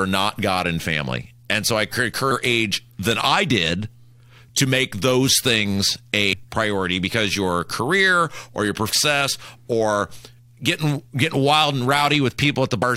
are not God and family. And so I encourage younger age than I did to make those things a priority because your career or your professional success or getting getting wild and rowdy with people at the bars,